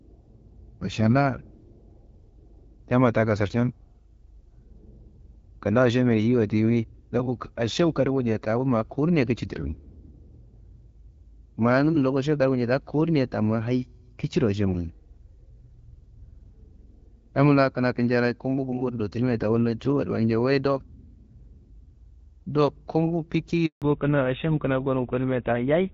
Mašallah, yamma ta gasarcenu, kintawu ašembe yiyiwa di wuyi loku ašem karungu nja ta, wu ma kowurunia kici difi, ma nunu ndoku ašemma karungu nja ta, ma kowurunia ta ma hayi kiciro ašemma goni. Yam la kina kinji Allayi gumbu gumburo dotunumia ta, wolla jowuwaro wancei, wuyi dowo do gumbu bikiye bowo, kina ašem kina gonu gonimia ta yayi